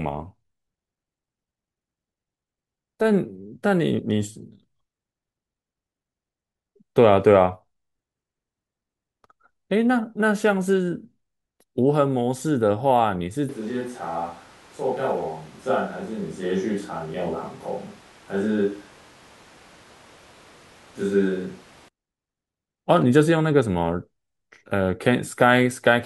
吗？但但你你对啊对啊，诶，那那像是无痕模式的话，你是直接查售票网站，还是你直接去查你要的航空呢？还是就是哦，你就是用那个什么呃，Can Sky Sky